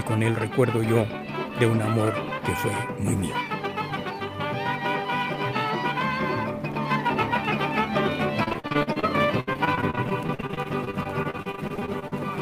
con él recuerdo yo de un amor que fue muy mío.